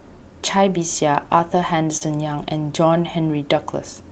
Cai Bixia Arthur Henderson Young and John Henry Duclos